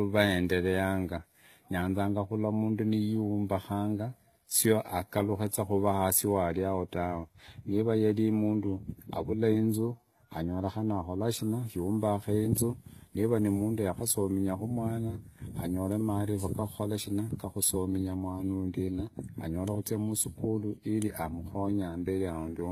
vaendeleana nyanza kulla mundu niumbakanga, sio agaluke za kuraa hasi waariao tawe, niva yarimundu avula inu angoreveriane akori shina yambaki inza, niiva ni mundu yakusominya mwanoyu ndina anyore kuzia masukuru ili amukonye amberiao